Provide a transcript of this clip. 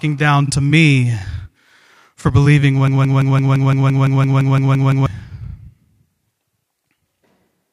down to me for believing what